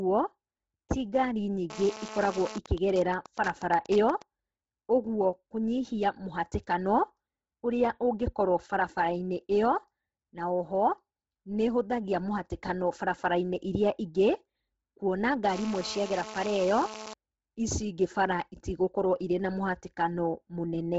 ti ngari nyingĩ ikoragwo ikĩgerera barabara ĩyo, ũguo kũnyihia mũhatĩkano ũrĩa ũngĩkorwo barabara-inĩ ĩyo, na oho, nĩ ĩhũthagia mũhatĩkano barabara-inĩ iria ingĩ, kuona ngari imwe ciagera bara ĩyo, ici ingĩ bara itigũkorwo na mũhatĩkano mũnene.